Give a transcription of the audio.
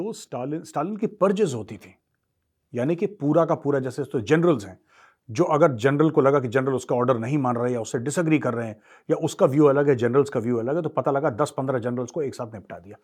जो Stalin Stalin की पर्जेज होती थी यानी कि पूरा का पूरा जैसे तो जनरल्स हैं जो अगर जनरल को लगा कि जनरल उसका ऑर्डर नहीं मान रहे या उससे डिसअग्री कर रहे हैं या उसका व्यू अलग है जनरल्स का व्यू अलग है तो पता लगा दस पंद्रह जनरल्स को एक साथ निपटा दिया